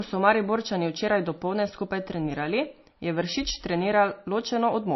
so Mariborčani včeraj dopoldne skupaj trenirali, je Vršič treniral ločeno od